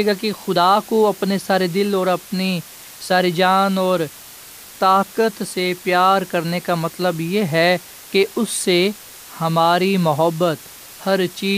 گا کہ خدا کو اپنے سارے دل اور اپنی ساری جان اور طاقت سے پیار کرنے کا مطلب یہ ہے کہ اس سے ہماری محبت ہر